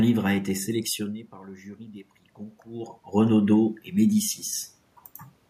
livre a été sélectionné par le jury des prix Goncourt, Renaudot et Médicis.